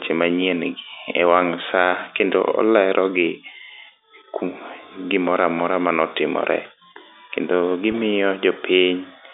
manyien e wang' saa kendo olerogi gimora amora manotimore, kendo gimiyo jopiny